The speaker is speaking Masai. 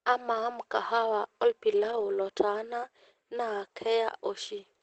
amaa mkahawa olpilau lotaana naa keya oshi